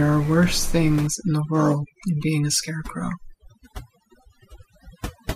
are worse things in the world than being a Scarecrow.